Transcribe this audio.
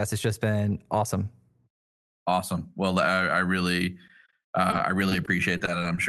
It's just been awesome. Awesome. Well, I, I really uh, I really appreciate that, and I'm sure